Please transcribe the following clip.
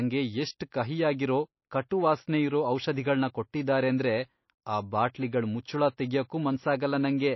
ನಂಗೆ ಎಷ್ಟ್ ಕಹಿಯಾಗಿರೋ, ಕಟು ವಾಸ್ನೆ ಇರೋ ಔಷಧಿಗಳ್ನ ಕೊಟ್ಟಿದಾರೇಂದ್ರೆ ಆ ಬಾಟ್ಲಿಗಳ್ ಮುಚ್ಚುಳ ತೆಗ್ಯಕ್ಕೂ ಮನ್ಸಾಗಲ್ಲ ನಂಗೆ.